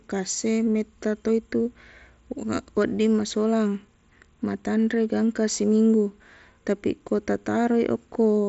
kulkas e mettatoitu wa- wadding masolang matanre gangkang siminggu tapiq ko tataroi okko